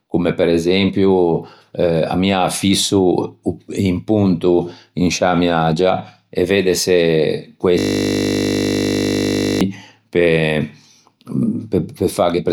comme per esempio ammiâ fisso un ponto in sciâ miagia e vedde se questi pe pe fâghe